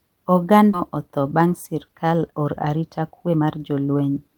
Oganda otho bang` sirkal or arita kwe mar jolweny